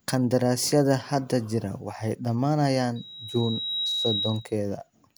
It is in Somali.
Qandaraasyada hadda jira waxay dhamanayaan Juun sodonkeda.